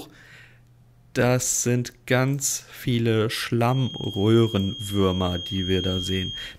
Das sind ganz viele Schlammröhrenwürmer, die wir da sehen.